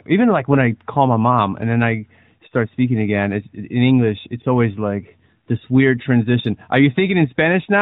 even like when I call my mom and then I start speaking again it's, in English, it's always like this weird transition. Are you thinking in Spanish